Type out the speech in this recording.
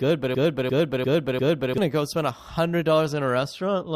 gonna go spend a hundred dollars in a restaurant,